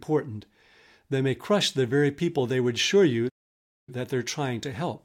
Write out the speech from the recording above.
important. They may crush the very people they would assure you that they're trying to help.